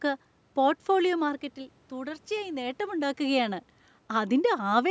Portfolio മാർക്കറ്റിൽ തുടർച്ചയായി നേട്ടം ഉണ്ടാക്കുകയാണ്. അതിൻ്റെ